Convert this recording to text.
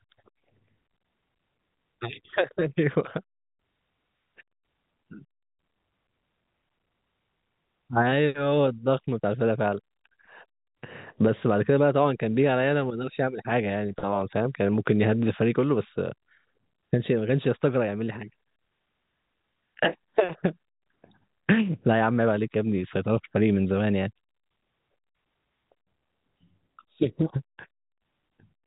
ايوه ايوه هو الضخم بتاع الفرقه فعلا بس بعد كده بقى طبعا كان بيجي عليا انا ما اقدرش اعمل حاجه يعني طبعا فاهم كان ممكن يهدد الفريق كله بس ما كانش ما كانش يستجرأ يعمل لي حاجه لا يا عم عيب عليك يا ابني السيطره في الفريق من زمان يعني